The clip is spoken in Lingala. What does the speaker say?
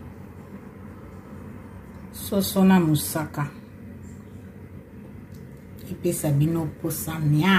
soso na mosaka epesa bino mposa miau